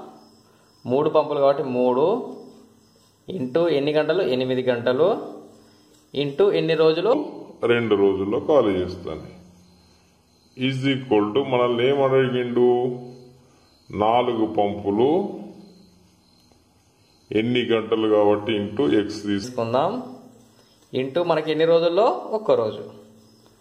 మూడు పంపులు కాబట్టి మూడు ఇంటూ ఎన్ని గంటలు ఎనిమిది గంటలు ఇంటూ ఎన్ని రోజులు రెండు రోజుల్లో ఖాళీ చేస్తాను ఈజ్ ఈక్వల్ టు మనల్ని ఏమడిగిండు నాలుగు పంపులు ఎన్ని గంటలు కాబట్టి ఇంటూ ఎక్స్ తీసుకుందాం ఇంటూ మనకి ఎన్ని రోజుల్లో ఒక్కరోజు